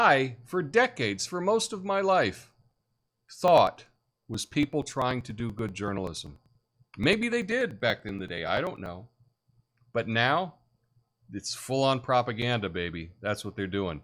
I, for decades, for most of my life, thought was people trying to do good journalism. Maybe they did back in the day, I don't know. But now, it's full on propaganda, baby. That's what they're doing.